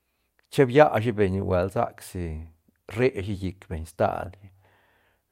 cheeb ya shi beñ nubuelt sac si reshi llic beñ stal shi